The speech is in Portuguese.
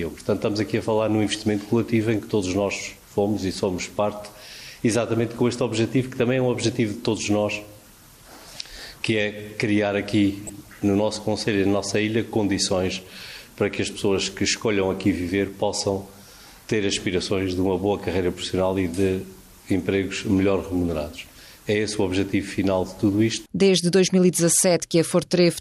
Portanto, estamos aqui a falar num investimento coletivo em que todos nós fomos e somos parte, exatamente com este objetivo, que também é um objetivo de todos nós, que é criar aqui no nosso Conselho e na nossa ilha condições para que as pessoas que escolham aqui viver possam ter aspirações de uma boa carreira profissional e de empregos melhor remunerados. É esse o objetivo final de tudo isto. Desde 2017 que a Fortrevo